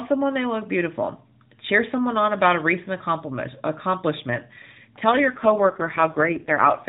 someone they look beautiful. Cheer someone on about a recent accomplishment. Tell your coworker how great their outfit